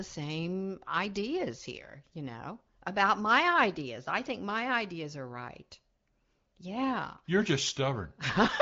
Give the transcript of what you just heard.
same ideas here, you know, about my ideas. I think my ideas are right. Yeah. You're just stubborn.